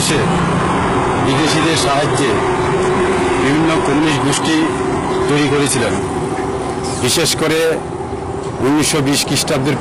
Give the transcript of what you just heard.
দেশে বিদেশিদের সাহায্যে বিভিন্ন কমিউনিস্ট গোষ্ঠী তৈরি করেছিলেন বিশেষ করে উনিশশো বিশ খ্রিস্টাব্দের